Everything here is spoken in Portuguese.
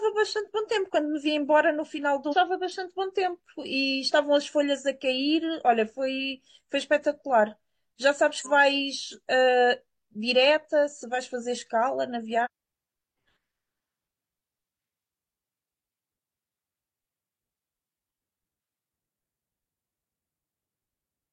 bastante bom tempo. Quando me vi embora no final de estava bastante bom tempo e estavam as folhas a cair. Olha, foi, foi espetacular. Já sabes vais eh, direta, se vais fazer escala na viagem.